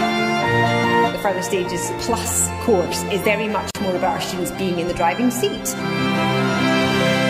The further stages plus course is very much more about our students being in the driving seat.